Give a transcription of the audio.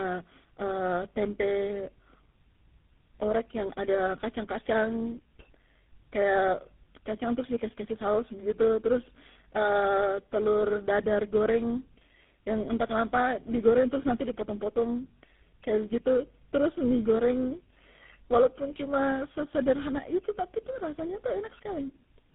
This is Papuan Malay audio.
cuma tempe orek yang ada kacang kacang kaya kacang trus di kasih kasih saus begitu trus telur dadar goreng yang entah kenapa di goreng trus nanti di potong potong kaya begitu trus mie goreng walaupun cuma sesederhana itu tapi tuh rasanya tuh enak skali